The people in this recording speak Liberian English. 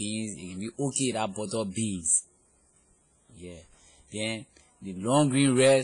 beans a can be okay la butter beans yeah then ley long grain rice